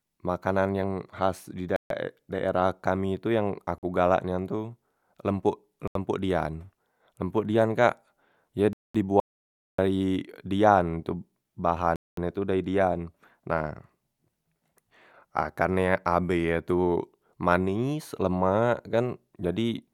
Makanan yang khas di dae daerah kami tu yang aku galak nian tu lempok lempok dian, lempok dian kak ye diboat dayi dian tob bahan e tu dayi dian, nah a karne abe ye tu manis lemak kan jadi